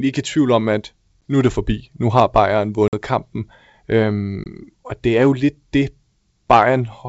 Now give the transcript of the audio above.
ikke i tvivl om, at nu er det forbi. Nu har Bayern vundet kampen. Øhm, og det er jo lidt det, Bayern